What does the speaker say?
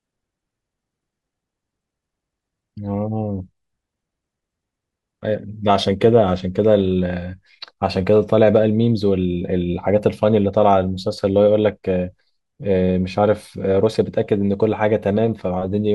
اه أيوة، ده عشان كده عشان كده ال... عشان كده طالع بقى الميمز والحاجات الفاني اللي طالعه على المسلسل اللي هو يقول لك آه، آه، مش عارف آه، روسيا بتأكد ان كل حاجة تمام فبعدين